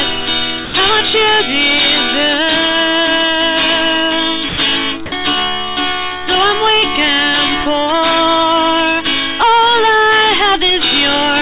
how much you deserve. Though I'm weak and poor.